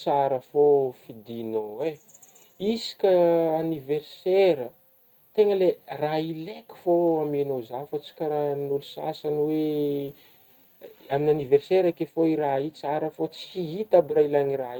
tsara fô fidignao eh, isaka aniversera tegna le raha ilaiko fô amegnao zah fa tsy ka rahan'ôlo sasagny hoe amin'gny aniverserako ke fa raha io tsara fô tsy hitako aby raha ilagna raha